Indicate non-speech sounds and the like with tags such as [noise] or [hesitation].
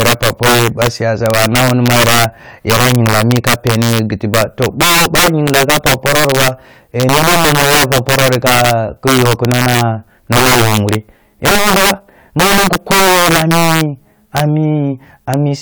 yara pagh poreh ɓa siyasa, a na wuri yara, yara yingla ami a peni ghitiba toh, ɓoh ɓa yingla pagh poroh ri ba, ni ben ɓamu ya pagh porohri khi yo nona nuh mureh ya nunga ba, manang ki koyen yingla ami [hesitation] ami